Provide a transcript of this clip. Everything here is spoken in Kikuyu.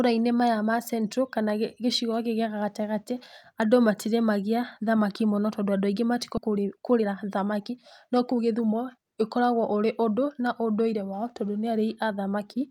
matũrainĩ maya ma central kana gĩcigo gĩkĩ gĩa gatagatĩ, andũ matirímagia thamaki mũno tondũ andũ matikoragwo kũrĩ kũrĩra thamaki, no kũu gíthumo, ũkoragwo ũrĩ ũndũ, na ũndũire wao tondũ nĩ arĩi a thamaki